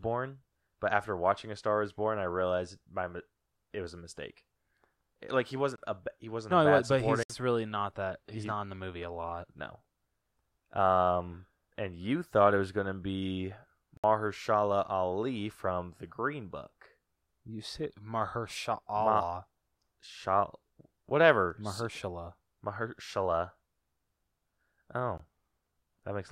Born. But after watching A Star Is Born, I realized my it was a mistake. Like he wasn't a he wasn't no, a bad was, but supporting. he's really not that. He's he, not in the movie a lot. No. Um, and you thought it was going to be Mahershala Ali from The Green Book. You said Mahershala. Ma- Shala whatever. Mahershala. Mahershala. Oh, that makes